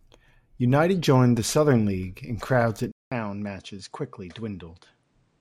United joined the Southern League and crowds at Town matches quickly dwindled.